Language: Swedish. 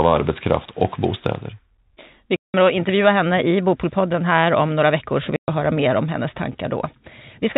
arbetskraft och bostäder. Vi kommer att intervjua henne i Bopolpodden här om några veckor så vi höra mer om hennes tankar då. Vi ska